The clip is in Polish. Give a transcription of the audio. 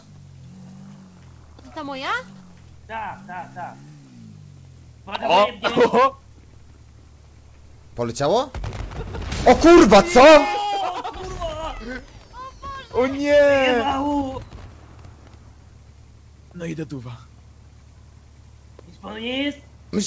To ta moja? Tak, tak, tak. O! o! Poleciało? O kurwa, co? O kurwa! O nie! No i duwa. Nic panu nie jest?